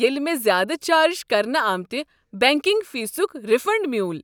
ییٚلہ مےٚ زیادٕ چارج کرنہٕ آمتِہ بینکنگ فیسک ریفنڈ میول۔